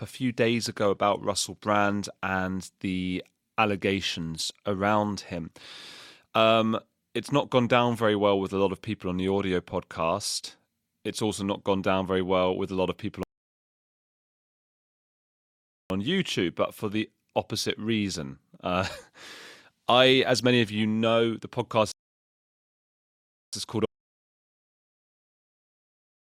a few days ago about Russell Brand and the allegations around him. Um, it's not gone down very well with a lot of people on the audio podcast. It's also not gone down very well with a lot of people on YouTube, but for the opposite reason. Uh, I, as many of you know, the podcast is called